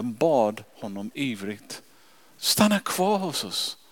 de bad honom ivrigt. Stanna kvar hos oss.